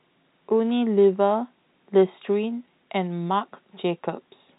Unilever Listerine and Marc Jacobs